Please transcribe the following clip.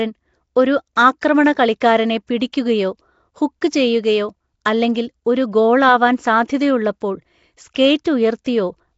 ഒരു ആക്രമണകളിക്കാരനെ പിടിക്കുകയോ ഹുക്ക് ചെയ്യുകയോ അല്ലെങ്കിൽ ഒരു ഗോളാവാൻ സാധ്യതയുള്ളപ്പോൾ സ്കേറ്റ് ഉയർത്തിയോ